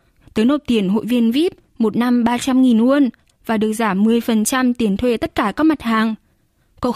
Tớ nộp tiền hội viên VIP một năm 300.000 won và được giảm 10% tiền thuê tất cả các mặt hàng – Cậu